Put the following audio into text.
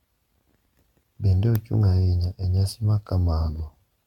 Bende, ochung’ ahinya e nyasi makamago.